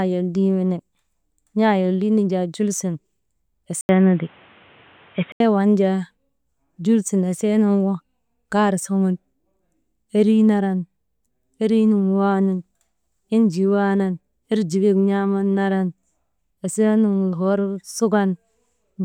lolii mene n̰aa yolii nu jaa jul sun, esee nu ti esee waŋ jaa, jul sun esee nuŋgu kaar suŋun, erii naran, erii nun waanan, enjii waanan erjikek n̰aaman naran esee nuŋu hor sukan,